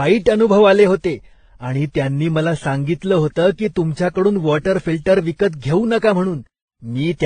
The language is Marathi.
वाईट अनुभव आले होते आणि त्यांनी मला सांगितलं होतं की तुमच्याकडून वॉटर फिल्टर विकत घेऊ नका म्हणून. मी